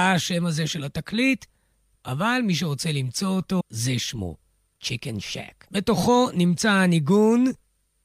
השם הזה של התקליט, אבל מי שרוצה למצוא אותו, זה שמו, צ'יקן שק. בתוכו נמצא הניגון,